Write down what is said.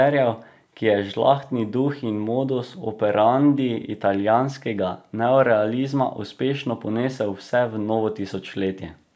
ki je žlahtni duh in modus operandi italijanskega neorealizma uspešno ponesel vse v novo tisočletje.